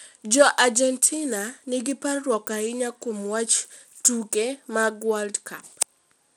Jo-Argentina nigi parruok ahinya kuom wach tuke mag World Cup